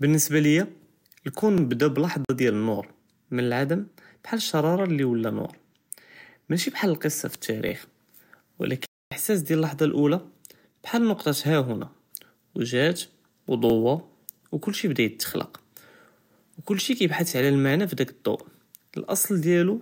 בלנסבה, ליא אלכון בדה בלחזה דיאל אלנור מן אלעדם כחאל אלשררה אלי וולה נור משי כחאל אלקיסה פאתתאר, ולקין אלהסאס דיאל אלאחזה אלאולא, כחאל נקطه האנה וג'את ו דווה ו כלשי בדה יתג'לוק, כלשי בדה יבחת' על אלמענה פדאק אלד'וואא, אלאסל דיאלוה